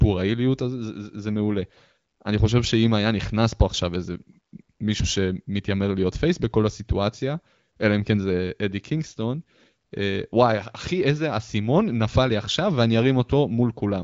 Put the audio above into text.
העיליות הזה, זה, זה, זה מעולה. אני חושב שאם היה נכנס פה עכשיו איזה מישהו שמתיימר להיות פייס בכל הסיטואציה, אלא אם כן זה אדי קינגסטון, אה, וואי, אחי, איזה אסימון נפל לי עכשיו ואני ארים אותו מול כולם.